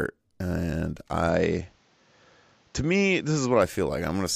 and I, to me, this is what I feel like. I'm gonna